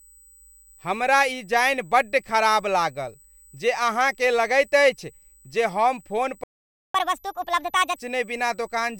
हमरा ई जानि बड्ड खराब लागल जे अहाँकेँ लगैत अछि जे हम फोन पर वस्तुक उपलब्धता जँचने बिना दोकान